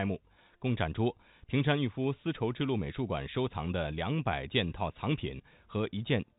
幕，共展出平山玉夫丝绸之路美术馆收藏的两百件套藏品和一件